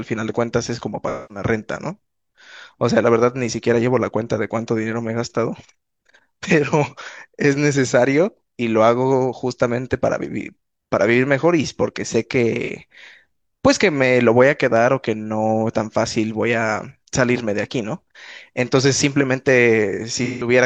final de cuentas es como pagar renta, ¿no? O sea, la verdad ni siquiera llevo la cuenta de cuánto dinero me he gastado, pero es necesario y lo hago justamente para vivir, para vivir mejor y es porque sé que pues que me lo voy a quedar o que no tan fácil voy a salirme de aquí, ¿no? Entonces, simplemente si tuviera